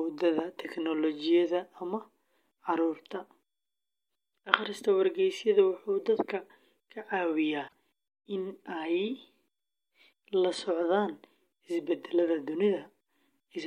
moodada, teknoolojiyadda ama carruurta. Akhriska wargeysyada wuxuu dadka ka caawiyaa in ay la socdaan isbedellada dunida,